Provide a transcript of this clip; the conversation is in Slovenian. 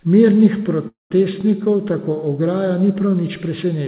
Mirnih protestnikov tako ograja ni prav nič presenetila.